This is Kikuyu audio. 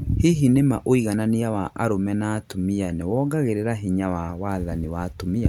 hihi nĩ ma ũiganania wa arũme na atumia niwongagĩrĩra hinya wa wathani wa atumia